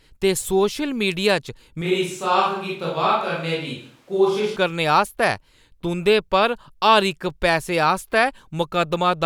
ते social media च मेरी साख गी तबाह् करने दी कोशश करने आस्तै तुंʼदे पर हर इक पैसे आस्तै मकद्दमा